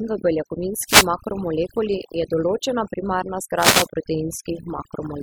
v beljakovinski makromolekuli je določena primarna zgradba proteinskih makromolekul.